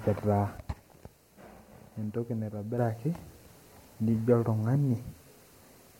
nenapita entoki naitobiraki nijo oltung'ani,